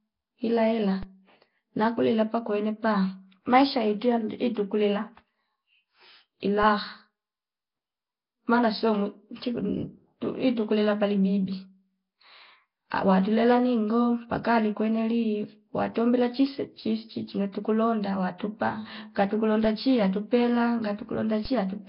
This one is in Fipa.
ila ela na kulila pa kweilipa maisha yaituya mndi itukulela ila mala sio mwu mti kudun tu itukulela pale bibi awa tulela ningo paka likweneliv watombela chise chii schichi ngatu kulonda watupa ngatu kulonda chiya yatupela ngatu kulonda chiya